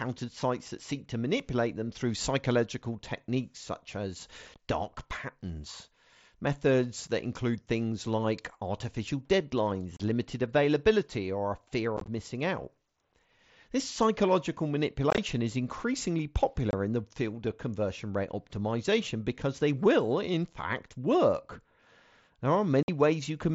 encountered sites that seek to manipulate them through psychological techniques such as dark patterns. Methods that include things like artificial deadlines, limited availability, or a fear of missing out. This psychological manipulation is increasingly popular in the field of conversion rate optimization because they will, in fact, work. There are many ways you can